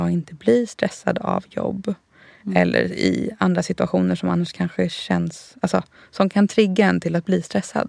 inte blir stressad av jobb Mm. Eller i andra situationer som annars kanske känns... Alltså, som kan trigga en till att bli stressad.